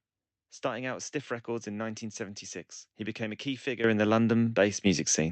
Starting out at Stiff Records in 1976, he became a key figure in the London based music scene.